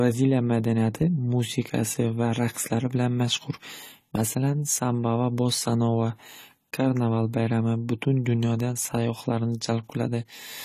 Braziliya madaniyati musiqasi va raqslari bilan mashxur masalan samba va bossanova karnaval bayrami butun dunyodan sayyohlarni jalb qiladi